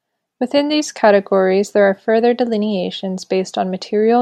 Within these categories there are further delineations based on material